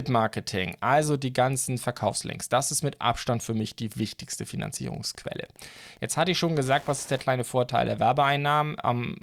Marketing, also die ganzen Verkaufslinks. Das ist mit Abstand für mich die wichtigste Finanzierungsquelle. Jetzt hatte ich schon gesagt, was ist der kleine Vorteil der Werbeeinnahmen. Ähm,